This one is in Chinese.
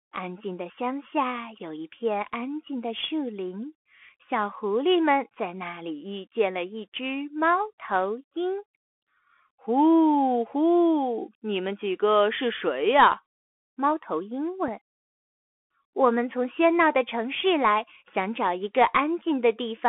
安静的乡下有一片安静的树林，小狐狸们在那里遇见了一只猫头鹰。呼呼！你们几个是谁呀？猫头鹰问。我们从喧闹的城市来，想找一个安静的地方